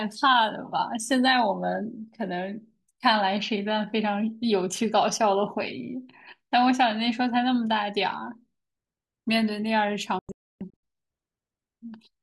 怕的吧？现在我们可能看来是一段非常有趣搞笑的回忆，但我想你那时候才那么大点儿，面对那样的场景，肯